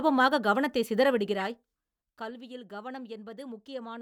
சுலபமாக கவனத்தைச் சிதற விடுகிறாய்? கல்வியில் கவனம் என்பது முக்கியமானது!